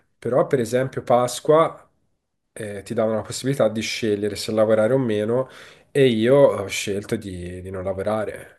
però per esempio Pasqua eh, ti davano la possibilità di scegliere se lavorare o meno e io ho scelto di, di non lavorare.